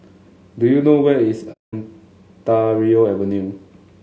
do you know where is Ontario Avenue